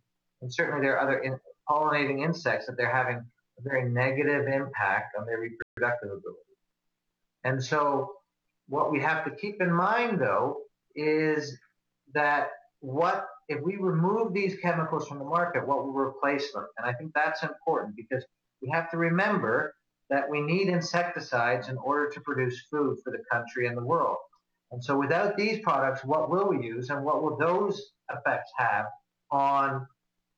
And certainly there are other in- pollinating insects that they're having a very negative impact on their reproductive ability. And so what we have to keep in mind, though, is that what if we remove these chemicals from the market, what will replace them? And I think that's important because we have to remember that we need insecticides in order to produce food for the country and the world. And so without these products, what will we use and what will those effects have on,